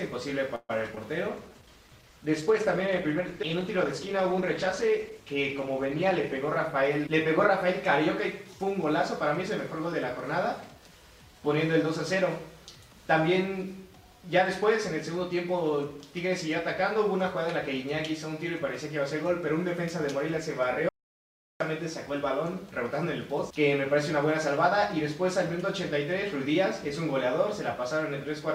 imposible para el portero. Después también en el primer en un tiro de esquina hubo un rechace que como venía le pegó Rafael, le pegó Rafael Carioca y fue un golazo, para mí es el mejor gol de la jornada, poniendo el 2 a 0. También ya después en el segundo tiempo Tigres siguió atacando, hubo una jugada en la que Iñaki hizo un tiro y parecía que iba a ser gol, pero un defensa de Morila se barreó milagrosamente sacó el balón rebotando en el post, que me parece una buena salvada y después al minuto 83 Ruiz Díaz, es un goleador, se la pasaron en tres